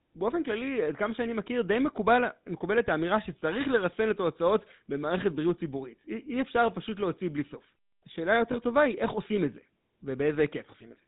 באופן כללי, עד כמה שאני מכיר, די מקובל, מקובלת האמירה שצריך לרסן את ההוצאות במערכת בריאות ציבורית. אי, אי אפשר פשוט להוציא בלי סוף. השאלה היותר טובה היא איך עושים את זה, ובאיזה היקף עושים את זה.